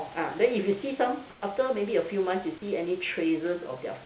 ah then you see some after maybe a few months you see any traces of their